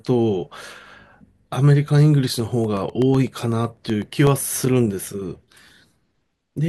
と、アメリカン・イングリッシュの方が多いかなっていう気はするんです。